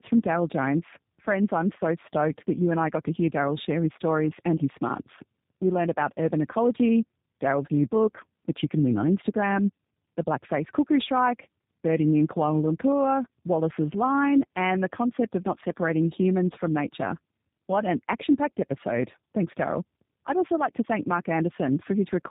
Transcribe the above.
from Darryl Jones. Friends, I'm so stoked that you and I got to hear Darryl share his stories and his smarts. We learned about urban ecology, Darryl's new book, which you can win on Instagram, the blackface cuckoo shrike, birding in Kuala Lumpur, Wallace's line, and the concept of not separating humans from nature. What an action packed episode. Thanks, Darryl. I'd also like to thank Marc Anderson for his